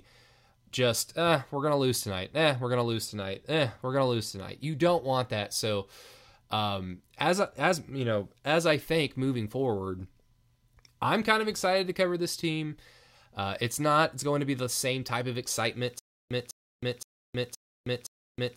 Just, uh, we're going to lose tonight. Eh, we're going to lose tonight. Eh, we're going to lose tonight. You don't want that. So, um, as, as, you know, as I think moving forward, I'm kind of excited to cover this team. Uh, it's not. It's going to be the same type of excitement